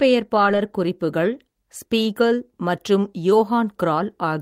மொழிபெயர்ப்பாளர் குறிப்புகள் ஸ்பீகல் மற்றும் யோஹான் க்ரால்